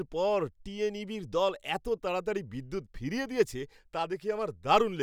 পর টি.এন.ই.বির দল এত তাড়াতাড়ি বিদ্যুৎ ফিরিয়ে দিয়েছে, তা দেখে আমার দারুণ